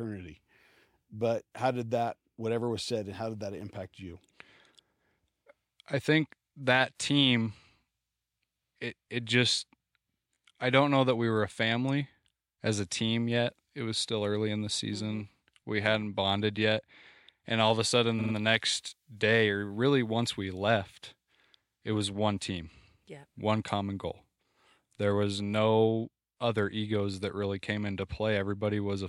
eternity. But how did that, whatever was said, and how did that impact you? I think that team, it, it just, I don't know that we were a family as a team yet. It was still early in the season. Mm-hmm. We hadn't bonded yet. And all of a sudden, the next day, or really once we left, it was one team. Yeah. One common goal. There was no other egos that really came into play. Everybody was a